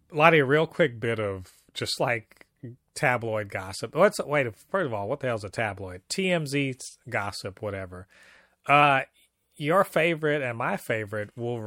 Lottie, a real quick bit of just like tabloid gossip. Let's wait. First of all, what the hell's a tabloid? TMZ gossip, whatever. Uh, your favorite and my favorite Wolverine